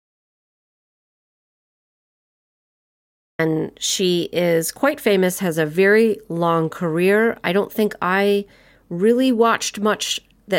Teeth And she is quite famous, has a very long career. I don't think I really watched much that